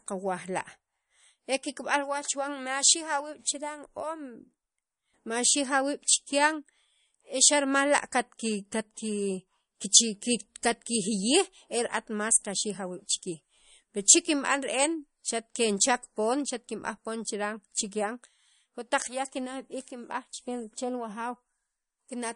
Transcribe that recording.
awaaj la' e kikb'aj waal chuwan maxiij awiib' chiran hombre maxiij awiib' xa' rimal la' katki katki katkijiyiij era'at mas kaxij awiib' chikyan pero che kinb'an re'en xaq kenchak pon xaq kinb'aj pon kicharan chikyan k'o taq yak kinel b'iik kinb'aj che wujaaw kinata'